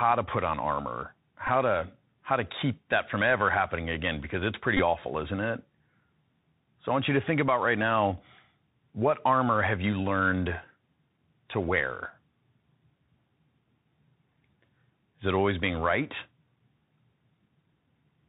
to put on armor, how to how to keep that from ever happening again, because it's pretty awful, isn't it? So I want you to think about right now, what armor have you learned to wear? Is it always being right?